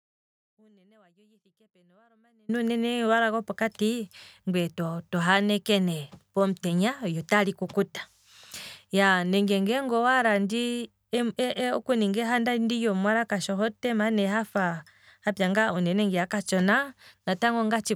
nene uunene, owaala gopokati, ngweye toga aneke nee pomutenya go otaga kukuta, nenge ngeenge owaala okuninga ehanda ndi lyomuwalakasho, oho tema ngaa uunene hafa hapya katshona, nango onga tshi